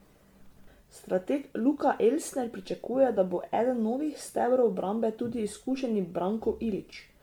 Strateg Luka Elsner pričakuje, da bo eden novih stebrov obrambe tudi izkušeni Branko Ilić.